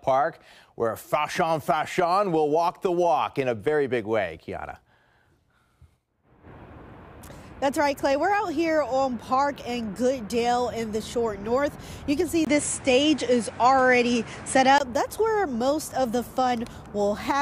Park, where Fashion Fashion will walk the walk in a very big way. Kiana. That's right, Clay. We're out here on Park and Goodale in the short north. You can see this stage is already set up. That's where most of the fun will